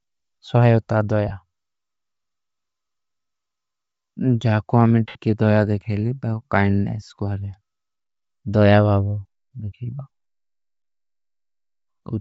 ସଵଯୋତା ଦ୍ଵଯା। ଜ୍ଯାକୋ ଅମନେ ଟୀକେ ଦ୍ଵଯା ଦେଖେଲେ ବୈକଵା କାଇନ୍ଡନେଶ କୋ ଆଜେ। ଦ୍ଵଯା ଭାଭୋ ଦେଖେଲେ ବାଵ କୁଛ